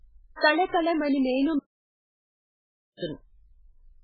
తళతళ మని మేను మనుచున్